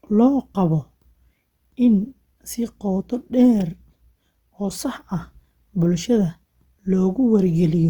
loo qabo in si qoto dheer oo sax ah bulshada loogu wargeliyo